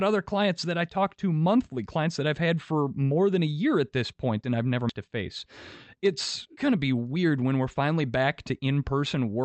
other clients that I talk to monthly, clients that I've had for more than a year at this point, and I've never to face it's going to be weird when we're finally back to in person